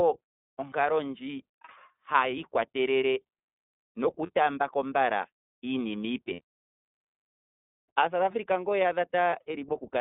noho onkalo ndji haya ikwatelele, noku tambaako mbala iinima iipe, aasouth africa nge oweeyadha yeli